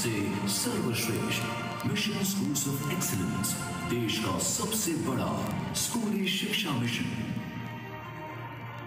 से सर्वश्रेष्ठ mission schools of excellence देश का सबसे बड़ा स्कूली शिक्षा मिशन